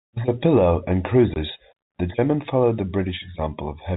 With the "Pillau" and cruisers the Germans followed the British example of heavier